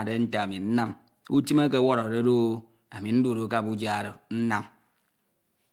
ete ami nnam. utim eke oworo de do o ami ndude je Abuja oro nnam